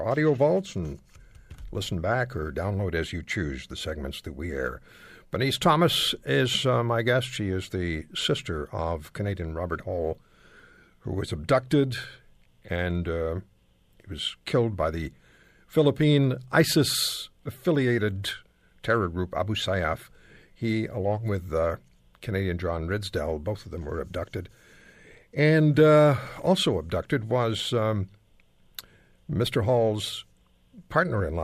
audio vaults and listen back or download as you choose the segments that we air. Bernice Thomas is uh, my guest. She is the sister of Canadian Robert Hall, who was abducted and uh, he was killed by the Philippine ISIS affiliated terror group Abu Sayyaf. He, along with uh, Canadian John Ridsdale. Both of them were abducted. And uh, also abducted was um, Mr. Hall's partner in